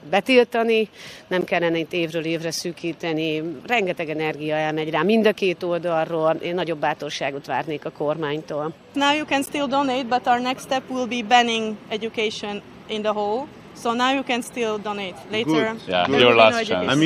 betiltani, nem kellene itt évről évre szűkíteni, rengeteg energia elmegy rá mind a két oldalról, én nagyobb bátorságot várnék a kormánytól. Now you can still donate, but our next step will be banning education in the whole. So now you can still donate later. Good. Yeah, your last chance. I mean,